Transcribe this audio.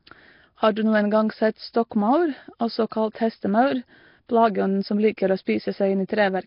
Har du noen gang sett stokkmaur , også kalt hestemaur, plageånden som liker å spise seg inn i